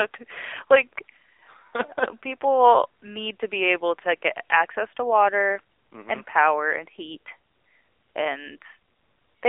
have to like people need to be able to get access to water mm-hmm. and power and heat and they